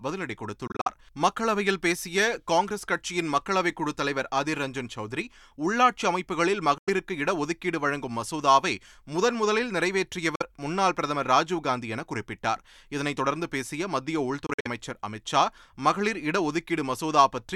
பதிலடி கொடுத்துள்ளார் மக்களவையில் பேசிய காங்கிரஸ் கட்சியின் மக்களவைக் குழு தலைவர் அதிர் ரஞ்சன் சௌத்ரி உள்ளாட்சி அமைப்புகளில் மகளிருக்கு இடஒதுக்கீடு வழங்கும் மசோதாவை முதன் முதலில் நிறைவேற்றியவர் முன்னாள் பிரதமர் ராஜீவ்காந்தி என குறிப்பிட்டார் இதனைத் தொடர்ந்து பேசிய மத்திய உள்துறை அமைச்சர் அமித்ஷா மகளிர் இடஒதுக்கீடு மசோதா பற்றி